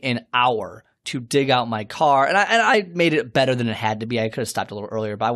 an hour to dig out my car, and I and I made it better than it had to be. I could have stopped a little earlier, but I